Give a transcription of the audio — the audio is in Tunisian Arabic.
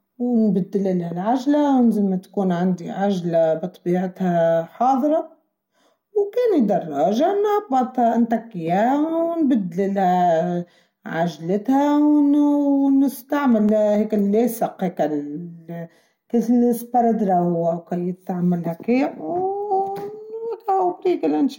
ونبدل لها العجلة ولازم ما تكون عندي عجلة بطبيعتها حاضرة وكان دراجة نبضها نتكياها ونبدلها عجلتها ونستعمل هكا الليسق هكا تسلس برادرا وكي يتعاملها هاكي وووو كهو تدور انشاء